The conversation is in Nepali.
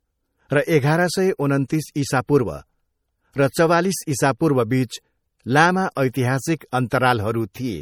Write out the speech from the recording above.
र एघार सय उनन्तिस इसापूर्व र चवालिस इसापूर्वबिच लामा ऐतिहासिक अन्तरालहरू थिए।